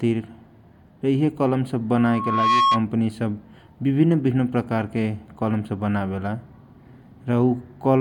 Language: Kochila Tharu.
इ हे कलम सब बनाए के खातीर कम्पनी सब विभिन्न प्रकार के कलम सब बनावेला आ कलम